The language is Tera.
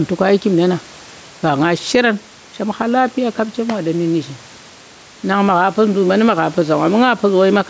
to ka yi kikimnda mba nga shirang chem kha lapiya kap chem waɗa nu̱ nu̱zhin nang nagha mpu̱s ndu̱k ɓa nu̱ magha mpu zhang wa mu nga mpu̱s wor mang